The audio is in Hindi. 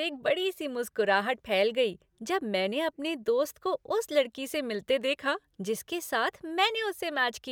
एक बड़ी सी मुस्कराहट फैल गई जब मैंने अपने दोस्त को उस लड़की से मिलते देखा जिसके साथ मैंने उसे मैच